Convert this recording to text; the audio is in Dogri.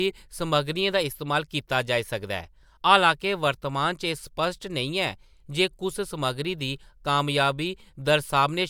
समग्गरियें दा इस्तेमाल कीता जाई सकदा ऐ, हालां के वर्तमान च एह्‌‌ स्पश्ट नेईं ऐ जे कुस समग्गरी दी कामयाबी दर सभनें